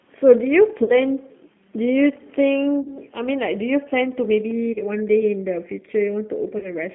so do you plan do you think I mean like do you plan to maybe one day in the future you want to open